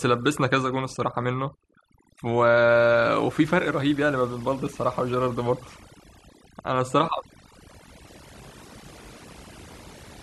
لبسنا كذا جون الصراحه منه و... وفي فرق رهيب يعني ما بين بالدي الصراحه وجيرارد مارتن انا الصراحه